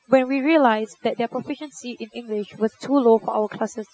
but we realised that their proficiency in English was too low for our classes to